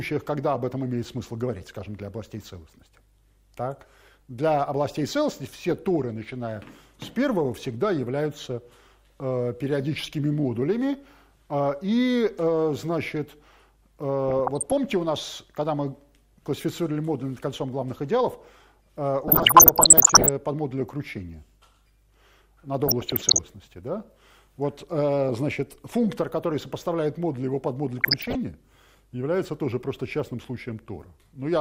случаях, когда об этом имеет смысл говорить, скажем, для областей целостности. Так? Для областей целостности все туры, начиная с первого, всегда являются э, периодическими модулями. Э, и, э, значит, э, вот помните у нас, когда мы классифицировали модуль над кольцом главных идеалов, э, у нас было понятие подмодуля кручения над областью целостности. Да? Вот, э, значит, функтор, который сопоставляет модуль его подмодуль кручения – является тоже просто частным случаем Тора. Но ну, я